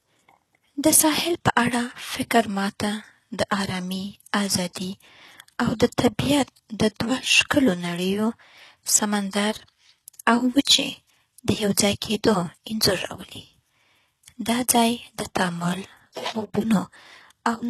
د ساحل په اړه فکر ما ته د ارامۍ، ازادۍ، او د طبیعت د دوه ښکلو نړيو، سمندر او وچې د یو ځای کېدو انځور راولي. دا ځای د تامل، خوبونو، او